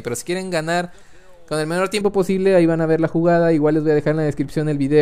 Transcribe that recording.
Pero si quieren ganar con el menor tiempo posible, ahí van a ver la jugada. Igual les voy a dejar en la descripción el video.